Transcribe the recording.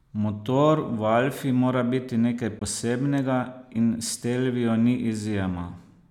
Motor v alfi mora biti nekaj posebnega in stelvio ni izjema.